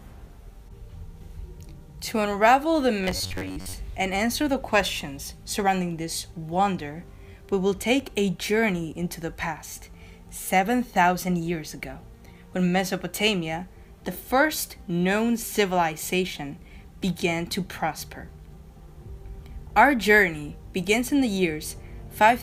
To unravel the mysteries and answer the questions surrounding this wonder, we will take a journey into the past, 7,000 years ago, when Mesopotamia, the first known civilization, began to prosper. Our journey begins in the years